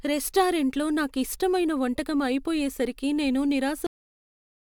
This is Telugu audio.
రెస్టారెంట్లో నాకు ఇష్టమైన వంటకం అయిపోయేసరికి నేను నిరాశ